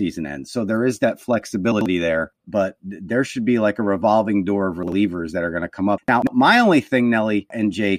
season ends, so there is that flexibility there. But there should be like a revolving door of relievers that are going to come up. Now, my only thing, Nelly and Jake,